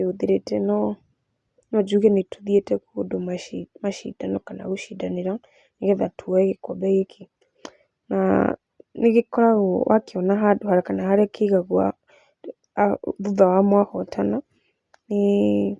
ndĩkĩhũthĩrĩte no nonjuge nĩtũthiĩte kũndũ macindano kana gũcindanĩrwo, nĩgetha tuoe gĩkombe gĩkĩ. Na nĩ gĩkoragwo wakĩona handũ thutha wa mwahootana.